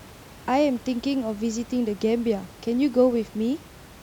I am thinking of visiting The Gambia can you go with me